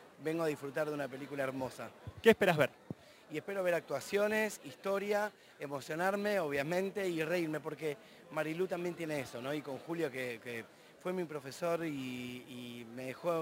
vengo a disfrutar de una película hermosa. ¿Qué esperas ver? y espero ver actuaciones, historia, emocionarme, obviamente, y reírme, porque Marilú también tiene eso, ¿no? Y con Julio, que fue mi profesor y, me dejó